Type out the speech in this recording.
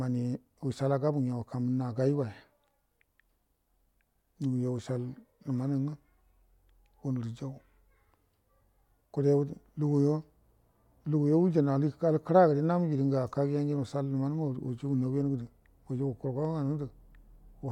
kəmani wushala gabu uya wuka gai goya luguyo wushal luman nga wunərə jau kure luguyo luguyo wujan aka kəra gəre namu bidi ngə aka yago wujugu nawiyau gədə wujugu kurgagə ngənədə